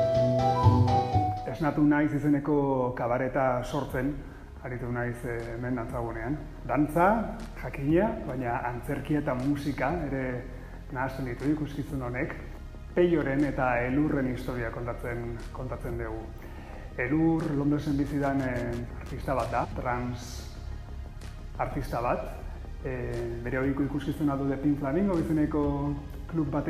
Esnatu naiz izeneko kabareta sortzen, aritu naiz eh, hemen antzagunean. Dantza, jakina, baina antzerkia eta musika ere nahasen ditu ikuskitzen honek. Peioren eta elurren historia kontatzen, kontatzen dugu. Elur Londresen bizidan eh, artista bat da, trans artista bat. Eh, bere horiko ikuskitzen du de Pink Flamingo bizuneko klub